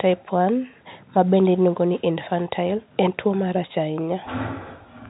type 1, ma bende iluongo ni infantile, en tuwo marach ahinya.